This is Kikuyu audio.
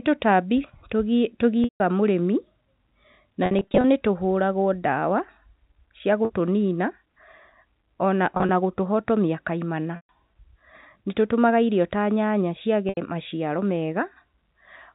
tũtambi tũgiaga mũrĩmi na nĩkĩo nĩ tũhũragwo ndawa cia gũtũnina ona gũtũhotomia kaimana. Nĩ tũtũmaga irio ta nyanya ciage maciaro mega